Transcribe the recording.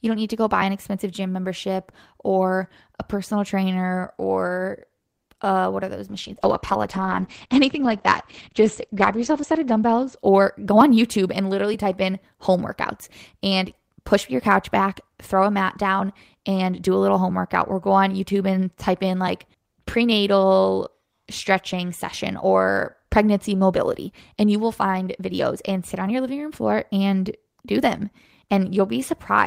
You don't need to go buy an expensive gym membership or a personal trainer or uh, what are those machines? Oh, a Peloton, anything like that. Just grab yourself a set of dumbbells or go on YouTube and literally type in home workouts and push your couch back, throw a mat down, and do a little home workout. Or go on YouTube and type in like prenatal stretching session or pregnancy mobility. And you will find videos and sit on your living room floor and do them. And you'll be surprised